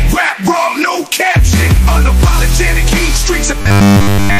Rap raw, no caption. Unapologetic, heat streets